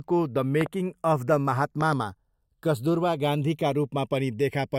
the making of the महात्मामा कस्तुरबा गान्धीका रूपमा पनि देखा